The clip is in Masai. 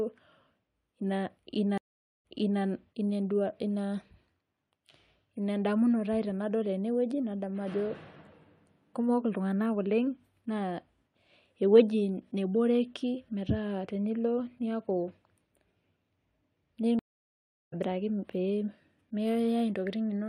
inaa endamunoto ai tenadol enewueji, nadamu ajo kumok iltung'ana oleng naa ewueji neboreki metaa tenilo, niaku ning'orr aitobiraki pee meyai intokitin inono